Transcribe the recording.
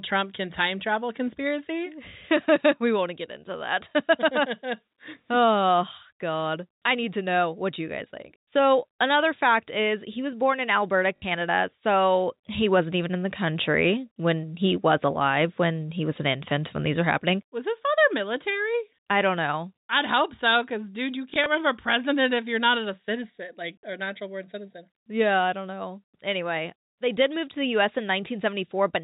Trump can time travel conspiracy? we won't get into that. oh, God. I need to know what you guys think. So, another fact is he was born in Alberta, Canada. So, he wasn't even in the country when he was alive, when he was an infant, when these were happening. Was his father military? I don't know. I'd hope so, because dude, you can't run for president if you're not a citizen, like a natural born citizen. Yeah, I don't know. Anyway, they did move to the US in 1974, but